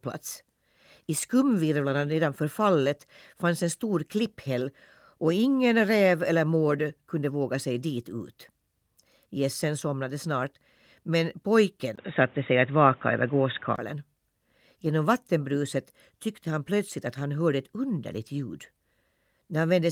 sovplats. I skumvirvlarna nedanför fallet fanns en stor klipphäll och ingen räv eller mård kunde våga sig dit ut. Gässen somnade snart men pojken satte sig att vaka över gåskarlen. Genom vattenbruset tyckte han plötsligt att han hörde ett underligt ljud. När han vände